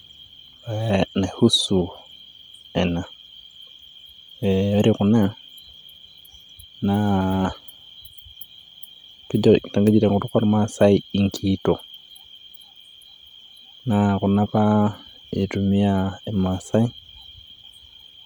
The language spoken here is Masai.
naihusu ena, ore kuna naa kijo te nkutuk olmaasai inkiito, naa kuna apa eitumiyaa ilmaasai